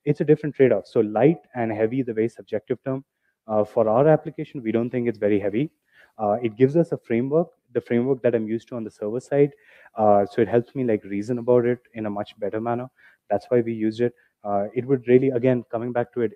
it's a different trade off. So, light and heavy is a very subjective term. Uh, for our application, we don't think it's very heavy. Uh, it gives us a framework, the framework that I'm used to on the server side. Uh, so it helps me like reason about it in a much better manner. That's why we used it. Uh, it would really, again, coming back to it,